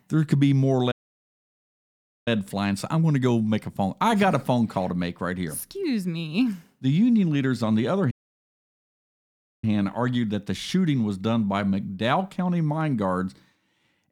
there could be more lead flying. So I'm going to go make a phone. I got a phone call to make right here. Excuse me. The union leaders, on the other hand, argued that the shooting was done by McDowell County mine guards